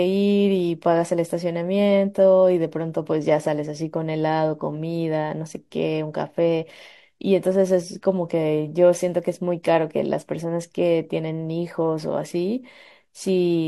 ir y pagas el estacionamiento, y de pronto pues ya sales así con helado, comida, no sé qué, un café. Y entonces es como que yo siento que es muy caro que las personas que tienen hijos o así, sí